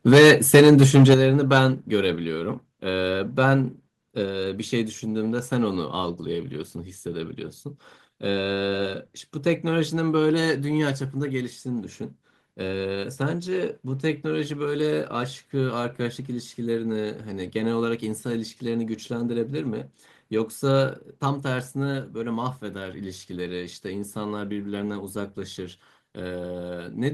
ve senin düşüncelerini ben görebiliyorum. Ee, ben e, bir şey düşündüğümde sen onu algılayabiliyorsun, hissedebiliyorsun. Ee, işte bu teknolojinin böyle dünya çapında geliştiğini düşün. Ee, sence bu teknoloji böyle aşkı, arkadaşlık ilişkilerini, hani genel olarak insan ilişkilerini güçlendirebilir mi? Yoksa tam tersine böyle mahveder ilişkileri, işte insanlar birbirlerinden uzaklaşır. Ee, ne